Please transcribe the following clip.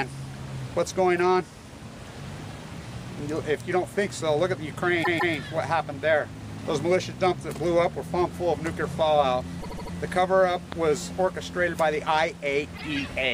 what's going on? If you don't think so, look at the Ukraine, what happened there. Those militia dumps that blew up were pumped full of nuclear fallout. The cover-up was orchestrated by the IAEA